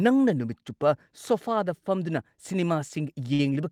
ꯅꯪꯅ ꯅꯨꯃꯤꯠ ꯆꯨꯞꯄ ꯁꯣꯐꯥꯗ ꯐꯝꯗꯨꯅ ꯁꯤꯅꯤꯃꯥꯁꯤꯡ ꯌꯦꯡꯂꯤꯕ